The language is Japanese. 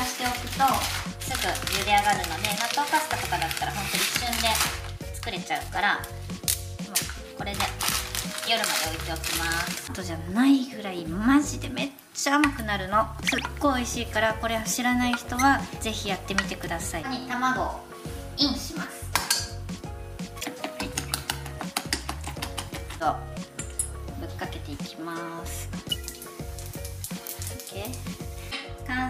しておくとすぐ茹で上がるので納豆パスタとかだったらほんと一瞬で作れちゃうからこれで夜まで置いておきますあとじゃないぐらいマジでめっちゃ甘くなるのすっごい美味しいからこれ知らない人はぜひやってみてくださいに卵をインしますぶっかけていきます OK 完